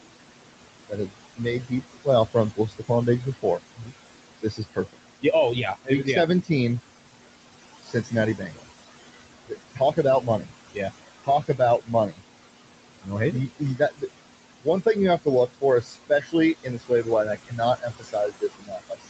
that has made deep playoff runs with Stefon Diggs before, mm-hmm. this is perfect. Yeah, oh yeah, week yeah. seventeen, Cincinnati Bengals. The, talk about money. Yeah, talk about money. I don't hate it. The, that, the, one thing you have to look for, especially in this waiver wire, and I cannot emphasize this enough. I said this